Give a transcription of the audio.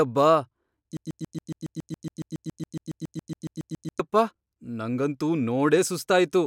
ಅಯ್ಯಬ್ಬಾ! ಗಿಡಗಳಿವ್ಯಪ್ಪಾ, ನಂಗಂತೂ ನೋಡೇ ಸುಸ್ತಾಯ್ತು!